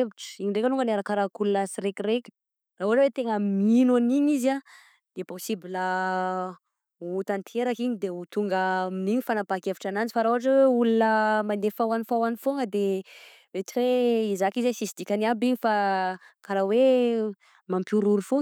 iny ndraika alognany, arakarak'olona siraikaraika, ra ohatra oe tena mino agn'igny izy, de possible ho tanteraka, iny de tonga amin'iny ny fanapahan-kevitra agnanjy, fa raha ohatra hoe olona mande, fa hoany fa hoany, fôna de mety hoe hizaka izy oe sisy dikany aby iny fa karaha oe mampihorohoro fôna